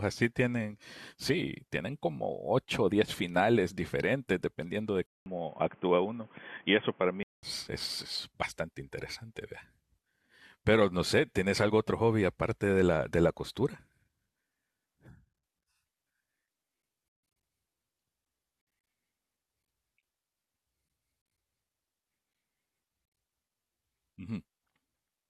así tienen, sí, tienen como 8 o 10 finales diferentes dependiendo de cómo actúa uno. Y eso para mí es, es, es bastante interesante, vea. Pero no sé, ¿tienes algo otro hobby aparte de la, de la costura? Ujú,